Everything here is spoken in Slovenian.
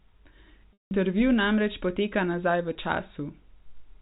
Intervju namreč poteka nazaj v času.